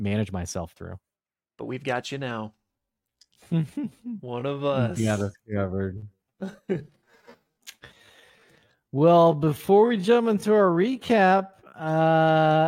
manage myself through. But we've got you now. One of us got us covered. well, before we jump into our recap, uh,